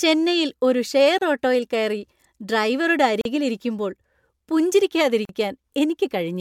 ചെന്നൈയിൽ ഒരു ഷെയർ ഓട്ടോയിൽ കയറി ഡ്രൈവറുടെ അരികിൽ ഇരിക്കുമ്പോൾ പുഞ്ചിരിക്കാതിരിക്കാൻ എനിക്ക് കഴിഞ്ഞില്ല.